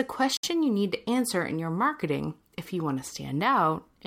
a question you need to answer in your marketing if you want to stand out